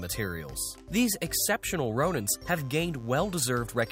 materials. These exceptional rodents have gained well-deserved